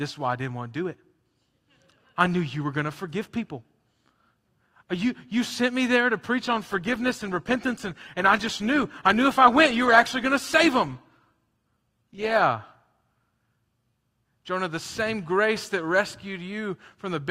this is why I didn't want to do it. I knew you were going to forgive people. Uh, you, you sent me there to preach on forgiveness and repentance, and, and I just knew. I knew if I went, you were actually going to save them. Yeah. Jonah, the same grace that rescued you from the